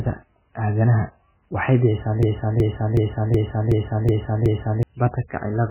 Aanadanaha waxay bixisaa Bartterka ciladaha.